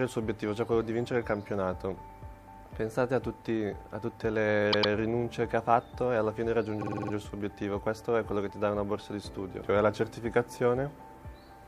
il suo obiettivo, cioè quello di vincere il campionato. Pensate a, tutti, a, tutte le rinunce che ha fatto e alla fine raggiunge il suo obiettivo. Questo è quello che ti dà una borsa di studio, cioè la certificazione